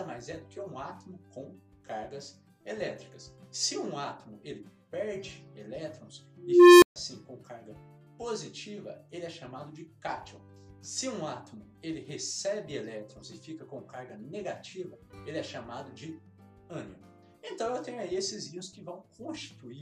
mais é do que um átomo com cargas elétricas. Se um átomo ele perde elétrons assim com carga positiva, ele é chamado de cátion. Se um átomo ele recebe elétrons e fica com carga negativa, ele é chamado de ânion. Então eu tenho aí esses íons que vão constituir